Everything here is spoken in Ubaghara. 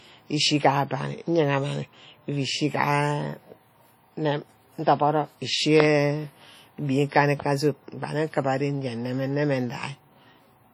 ishi ke abani nyera manni ufu ishi keee ndorboro, ebi nkanika sope mbane nkíbíha ren nje neme-neme indai